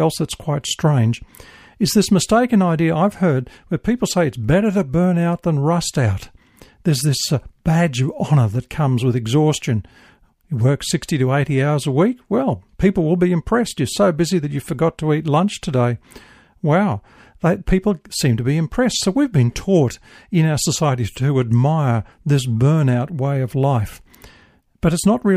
else that's quite strange. Is this mistaken idea I've heard where people say it's better to burn out than rust out? There's this uh, badge of honour that comes with exhaustion. You work 60 to 80 hours a week? Well, people will be impressed. You're so busy that you forgot to eat lunch today. Wow, they, people seem to be impressed. So we've been taught in our society to admire this burnout way of life. But it's not really